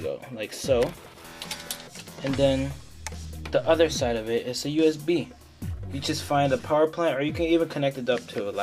go, like so. And then the other side of it is a USB. You just find a power plant, or you can even connect it up to a